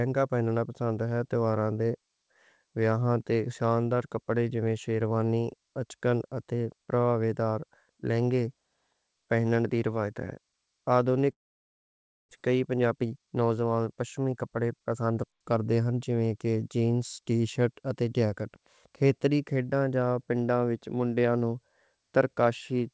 عام ہن۔ اجکل کئی پنجابی نوجوان ویسٹرن کپڑے وی پہن دے ہن، مثلاً جینز تے ٹی شرٹ، سویٹر یا جیکٹ۔ پروفیشنل ماحول وچ فارمل لباس مناسب ہوندا، تے کیژول